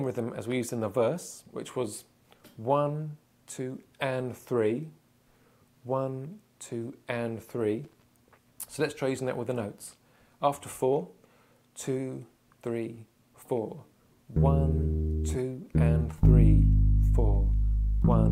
rhythm as we used in the verse, which was one, two, and three. One, two, and three. So let's try using that with the notes. After four, two, three, four. One, two, and three, four.